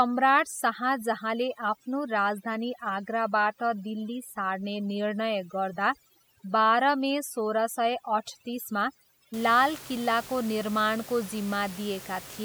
सम्राट शाहजहाँले आफ्नो राजधानी आगराबाट दिल्ली सार्ने निर्णय गर्दा बाह्र मे सोह्र सय अठतिसमा लाल किल्लाको निर्माणको जिम्मा दिएका थिए।